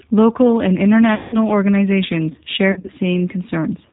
local and international organizations shared the same concerns.